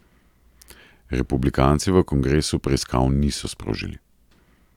Republikanci v kongresu preiskav niso sprožili.